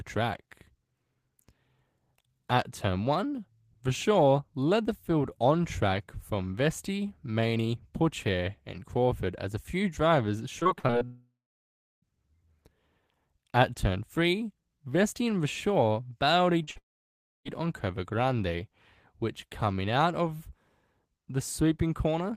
track. At turn 1, Verschoor led the field on track from Vesti, Maini, Pourchaire, and Crawford as a few drivers shortcutted At turn 3, Vesti and Verschoor battled each on Curva Grande, which coming out of the sweeping corner